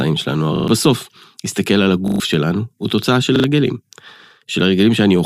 החיים שלנו. הרי בסוף, הסתכל על הגוף שלנו, הוא תוצאה של הרגלים. של הרגלים שאני